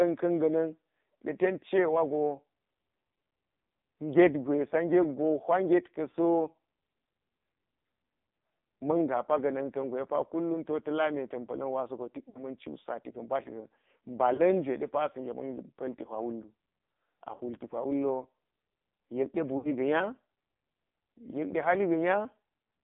nkan ga nan daten cewago getgwe sa getwo huiya get kasi man gapa ganan kandepa kullum to ta lami de tan palan wasogo tikde man chusa ti ka ga balan juwe depa asa ge palte huya wulwu a palti huya wulwo yekde buriga nya, yekda hali ga nya